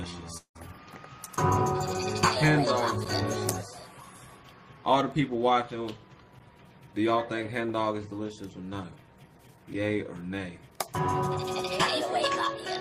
delicious. Hen dog is delicious. All the people watching, do y'all think hen dog is delicious or not? Yay or nay?